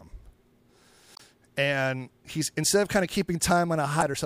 and he's instead of kind of keeping time on a hi hat or